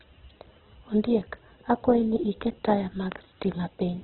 Ondiek, akwayi ni iket taya mag sitima piny.